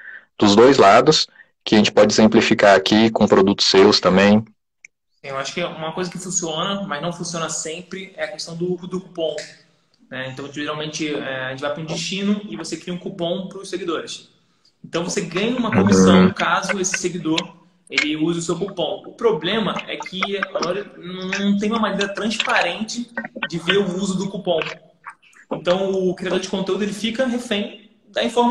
dos dois lados, que a gente pode exemplificar aqui com produtos seus também? Eu acho que é uma coisa que funciona, mas não funciona sempre, é a questão do, do cupom. Né? Então, tipo, geralmente, é, a gente vai para um destino e você cria um cupom para os seguidores. Então, você ganha uma comissão caso esse seguidor ele use o seu cupom. O problema é que não tem uma maneira transparente de ver o uso do cupom. Então, o criador de conteúdo ele fica refém da